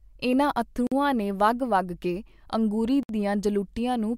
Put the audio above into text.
ਇਹਨਾ ਅੱਥਰੂਆਂ ਨੇ ਵਗ ਵਗ ਕੇ ਅੰਗੂਰੀ ਦੀਆਂ ਜਲੂਟੀਆਂ ਨੂੰ